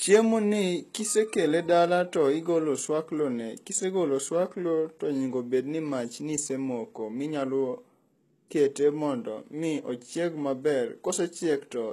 Chiemo ni ka isekele dala i golo oswaklo ne ka isegolo oswaklo to onego bed ni mach ne i semoko ma inyalo kete mondo mi ochiegi maber kose chiek to